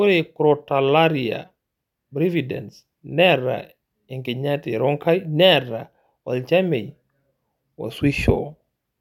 Ore Crotalaria brevidens neata enkinyati ronkai neata olchamei oswishoo.